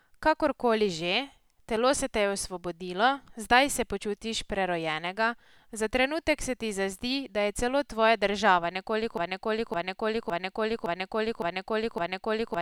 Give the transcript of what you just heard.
Kakorkoli že, telo se te je osvobodilo, zdaj se počutiš prerojenega, za trenutek se ti zazdi, da je celo tvoja država nekoliko